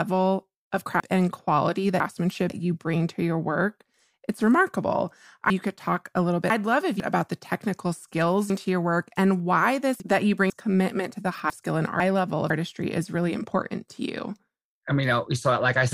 level of craftsmanship and quality that you bring to your work. It's remarkable. I'd love if you could talk a little bit about the technical skills that you bring to your work and why this commitment to the high level of skill and artistry is really important to you. I mean, we saw it, like I said,